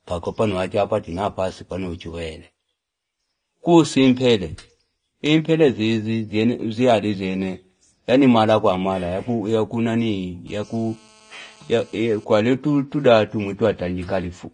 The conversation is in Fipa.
Pako panuachapa, tinapasa, panuuchuwele. Kusimpele. Impele zizi, ziari, zine. Yani mara kwa mara. Ya kuna ni, ya ku Kwa litu, tutudatu mwitua tanji Kalifu,